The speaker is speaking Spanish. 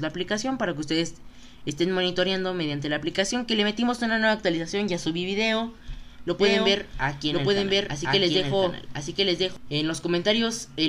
la aplicación, para que ustedes estén monitoreando mediante la aplicación que le metimos una nueva actualización, ya subí video, lo pueden ver aquí en el canal. Así que les dejo en los comentarios el